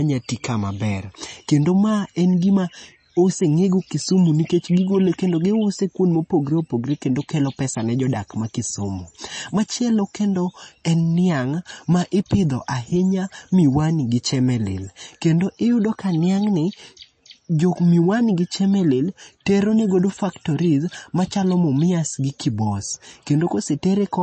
nyalo tii ka maber. Kendo ma en gima osengé go Kisumu nikech gigole kendo giuse kuonde ma opogore opogore, kendo kelo pesa ne jodak ma Kisumu. Machielo kendo en niang' ma ipidho ahinya Miwani gi Chemelil. Kendo iyudo ka niagn'ni, jok Miwani gi Chemelil teronegodo factories machalo Mumias gi Kibos. Kendo kosetere